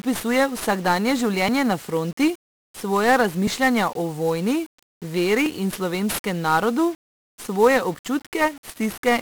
opisuje vsakdanje življenje na fronti, svoja razmišljanja o vojni, veri in slovenskem narodu, svoje občutke, stiske